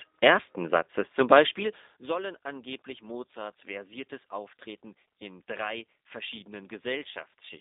ersten Satzes zum Beispiel sollen angeblich Mozarts versiertes Auftreten in drei verschiedenen Gesellschaftsschichten